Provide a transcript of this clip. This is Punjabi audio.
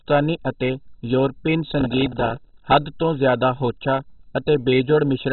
ਹਿੰਦੁਸਤਾਨੀ ਅਤੇ ਯੋਰਪੀਨ ਸੰਗੀਤ ਦਾ ਹੱਦ ਤੋਂ ਜ਼ਿਆਦਾ ਹੋਛਾ ਅਤੇ ਬੇਜੋੜ ਮਿਸ਼ਰਣ